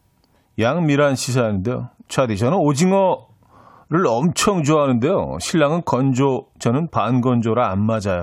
양미란 시사인데요. 차디, 저는 오징어를 엄청 좋아하는데요. 신랑은 건조, 저는 반건조라 안 맞아요.